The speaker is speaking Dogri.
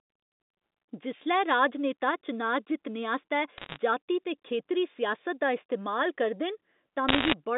जिसलै राजनेता चनाऽ जित्तने आस्तै जाति ते खेतरी सियासत दा इस्तेमाल करदे न तां मिगी